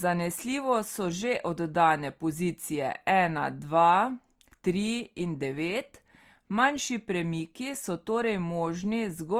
Zanesljivo so že oddane pozicije ena, dva, tri in devet, manjši premiki so torej možni zgolj